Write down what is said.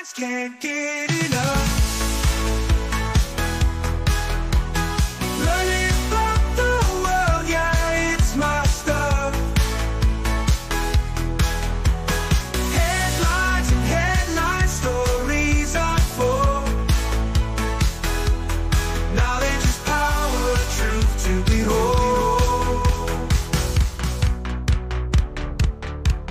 can't get